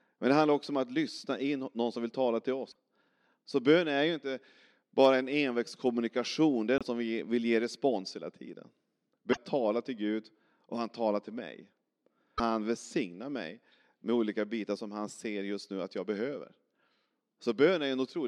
Men det handlar också om att lyssna in någon som vill tala till oss. Så bön är ju inte bara en envägskommunikation, det är som vill ge respons hela tiden. Bön att tala till Gud och han talar till mig. han välsignar mig med olika bitar som han ser just nu att jag behöver. Så bön är en otrolig